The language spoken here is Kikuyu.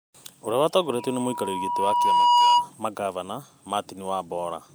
Ũrĩa watongoretio nĩ mũikarĩri gĩtĩ wa kĩama kĩa mangavana, Martin Wambora.